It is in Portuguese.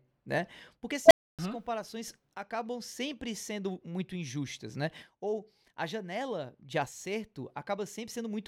Né? Porque as comparações acabam sempre sendo muito injustas, né? Ou a janela de acerto acaba sempre sendo muito